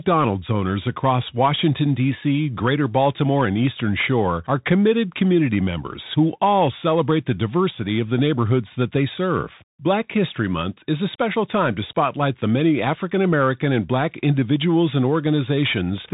McDonald's owners across Washington, D.C., Greater Baltimore, and Eastern Shore are committed community members who all celebrate the diversity of the neighborhoods that they serve. Black History Month is a special time to spotlight the many African American and black individuals and organizations